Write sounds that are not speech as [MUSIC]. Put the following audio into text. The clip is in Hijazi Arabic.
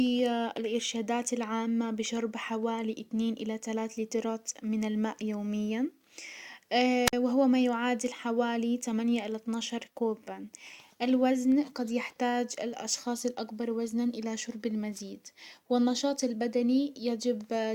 الارشادات العامة بشرب حوالي اتنين الى تلات لترات من الماء يوميا [HESITATION] وهو ما يعادل حوالي تمانية الى اتناى عشر كوبا. الوزن، قد يحتاج الاشخاص الاكبر وزنا الى شرب المزيد، و النشاط البدني، يجب [HESITATION]